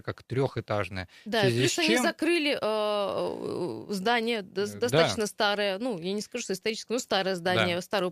как трехэтажное. Да, плюс чем... они закрыли э, здание достаточно да. старое, ну, я не скажу, что историческое, но старое здание, да. старую